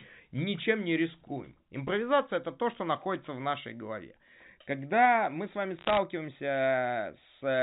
ничем не рискуем. Импровизация это то, что находится в нашей голове. Когда мы с вами сталкиваемся с э,